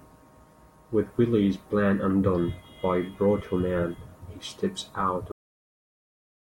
With Wily's plan undone by Proto Man, he steps out of